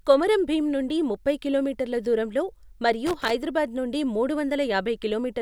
కొమరం భీం నుండి ముప్పై కిలోమీటర్ల దూరంలో మరియు హైదరాబాద్ నుండి మూడు వందల యాభై కిలోమీటర్ల